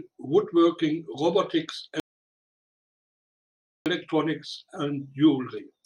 Woodworking, Robotics, Electronics and Jewelry.